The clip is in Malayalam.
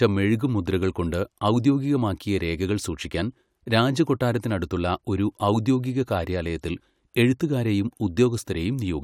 മെഴുകുമുദ്രകൾ കൊണ്ട് ഔദ്യോഗികമാക്കിയ രേഖകൾ സൂക്ഷിക്കാൻ രാജകൊട്ടാരത്തിനടുത്തുള്ള ഒരു ഔദ്യോഗിക കാര്യാലയത്തിൽ എഴുത്തുകാരെയും ഉദ്യോഗസ്ഥരെയും നിയോഗിച്ചു.